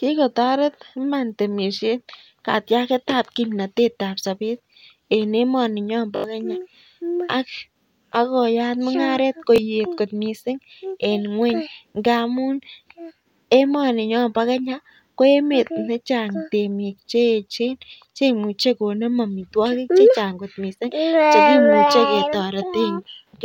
Kigotoret iman temsiet katiaget ab kimnatet ab sobet en emoninyon bo Kenya ak koyat mung'aret koet kot mising en ngweny. Ngamun emoni nyon bo Kenya ko emet nechang temik che eechen che imuche konem amitwogik che chnag kot mising che kimuche kitoretenge